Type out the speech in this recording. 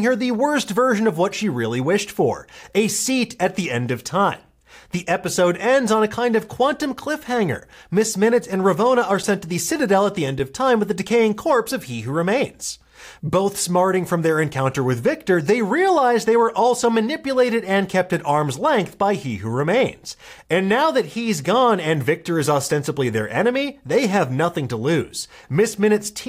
her the worst version of what she really wished for a seat at the end of time. The episode ends on a kind of quantum cliffhanger. Miss Minute and Ravonna are sent to the Citadel at the end of time with the decaying corpse of He Who Remains. Both smarting from their encounter with Victor, they realize they were also manipulated and kept at arm's length by He Who Remains. And now that he's gone and Victor is ostensibly their enemy, they have nothing to lose. Miss Minutes